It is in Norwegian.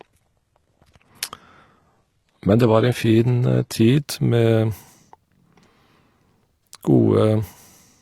Men det var en fin tid med gode